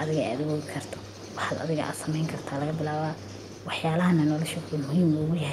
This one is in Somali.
adiga ee aad igoo gudbi karto. Waxaad adiga caadi la sameyn karta. Laga bilaabaa waxyaalahan noloshagu. Wuxuuna muhiim